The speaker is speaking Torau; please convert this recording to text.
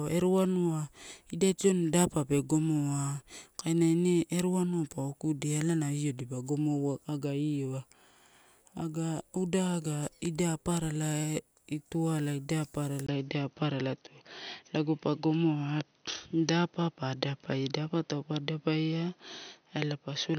erua anua, idai tioni dapa pe goma kaina ine erua anua pa okudia elana io dipa gomo oua aga wai, aga udaaga. Ida aparala tuala aparala ida aparola tu ali, lago pa gomoa dapa pa adapaia, dapa taupa adapaia ela pa